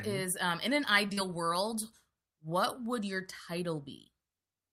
mm-hmm. is um, in an ideal world, what would your title be?